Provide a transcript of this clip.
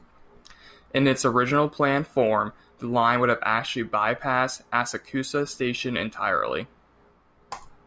In its original plan form, the line would have actually bypassed Asakusa Station entirely.